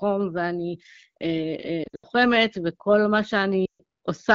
ואני uh, uh, לוחמת וכל מה שאני עושה